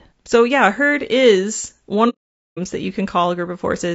So yeah, a herd is one names that you can call a group of horses.